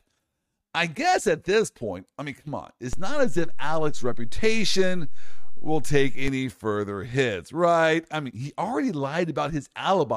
I guess at this point, I mean, come on, it's not as if Alec's reputation will take any further hits, right? I mean, he already lied about his alibi